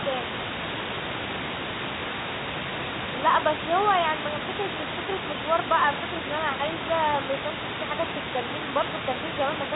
تاني لا بس هو يعني ما كان فكره مش فكره مشوار بقى فكره ان انا عايزه ما كانش في حاجات في الكانتين برضو الكانتين زمان ما